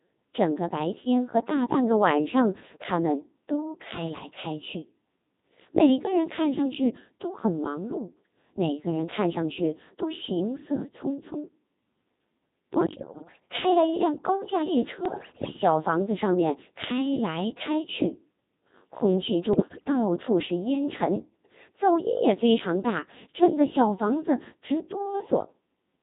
整个白天和大半个晚上，他们都开来开去。每个人看上去都很忙碌，每个人看上去都行色匆匆。不久，开来一辆高架列车，在小房子上面开来开去，空气中到处是烟尘。噪音也非常大，震得小房子直哆嗦。